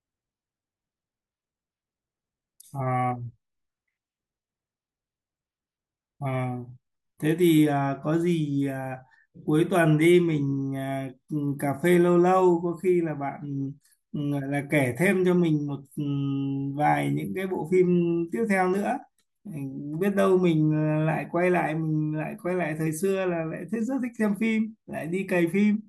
À, à. Thế thì à, có gì à, cuối tuần đi mình à, cà phê lâu lâu có khi là bạn ừ, gọi là kể thêm cho mình một ừ, vài những cái bộ phim tiếp theo nữa. Ừ, Biết đâu mình à, lại quay lại mình lại quay lại thời xưa là lại thích rất thích xem phim, lại đi cày phim.